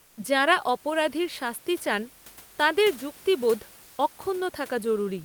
যাঁরা, অপরাধীর শাস্তি চান, তাঁদের যুক্তিবোধ, অক্ষুণ্ণ থাকা জরুরি